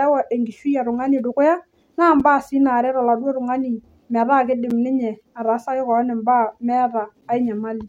naa mnbaa sii naret oltungani metaa kidim ninye atareto kewon meeta enyamali